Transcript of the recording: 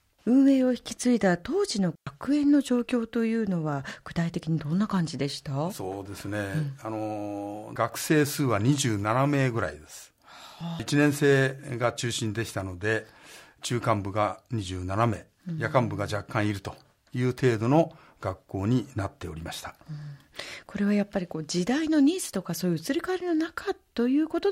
運営を引き継いだ当時の学園の状況というのは具体的にどんな感じでしたそうですね、うん、あの学生数は27名ぐらいです、はあ、1年生が中心でしたので中間部が27名、うん、夜間部が若干いるという程度の学校になっておりました、うん、これはやっぱりこう時代のニーズとかそういう移り変わりの中ということ